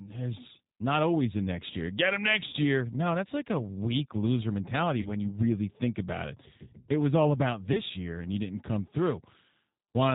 there's not always a next year. Get him next year. No, that's like a weak loser mentality when you really think about it. It was all about this year and you didn't come through.